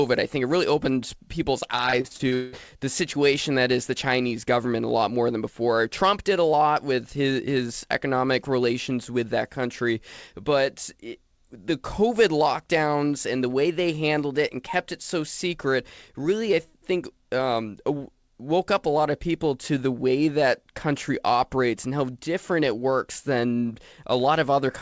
I think it really opened people's eyes to the situation that is the Chinese government a lot more than before. Trump did a lot with his, his economic relations with that country, but. It, the COVID lockdowns and the way they handled it and kept it so secret really, I think, um, woke up a lot of people to the way that country operates and how different it works than a lot of other